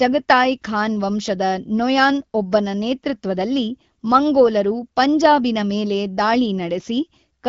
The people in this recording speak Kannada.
ಚಗತಾಯ್ ಖಾನ್‌ವಂಶದ ನೊಯಾನ್‌ ಒಬ್ಬನ ನೇತೃತ್ವದಲ್ಲಿ ಮಂಗೋಲರು ಪಂಜಾಬಿನ ಮೇಲೆ ದಾಳಿ ನಡೆಸಿ,